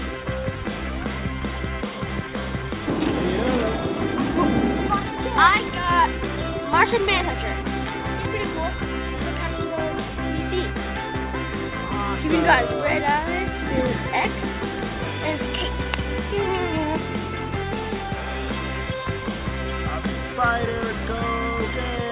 I got Martian Manhunter. He's pretty cool. Look how cool DC. Awesome. We got Red Eyes, his X, and Kate. I'm Spider Go